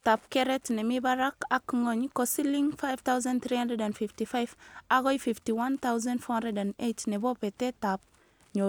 keret nemibarak ak ngwony ko siling 5355 akoi 51,408 nebo betetab